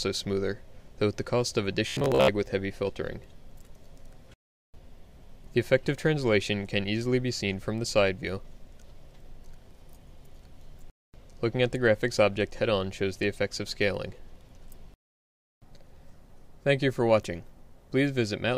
smoother, though at the cost of additional lag with heavy filtering. The effective translation can easily be seen from the side view, Looking at the graphics object head-on shows the effects of scaling. Thank you for watching. Please visit